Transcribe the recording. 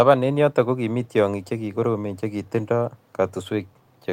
Taban ab yoto ko kimii tiong'ik che kororonen che kitindoi katuswek che